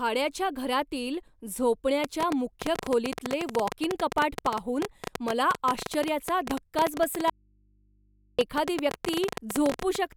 भाड्याच्या घरातील झोपण्याच्या मुख्य खोलीतले वॉक इन कपाट पाहून मला आश्चर्याचा धक्काच बसला, एखादी व्यक्ती झोपू